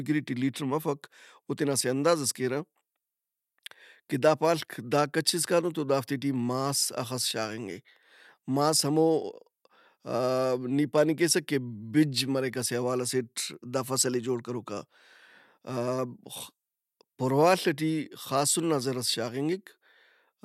گِری T letter مفک او تینا اسہ اندازہس کیرہ کہ دا پاڷک دا کچ اسکان او تو دا دافتے ٹی ماس ہخس شاغِنگِک۔ ماس ہمو آ- نی پانِنگ کیسہ کہ بِج مریک اسہ حوالہ سیٹ دا فصل ئے جوڑ کروکا۔ آ- پُرواڷ ئٹی خاسُن نا زرس شاغنگک۔